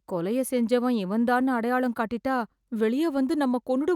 கொலையை செஞ்சவன் இவன்தான்னு அடையாளம் காட்டிட்டா, வெளிய வந்து நம்மை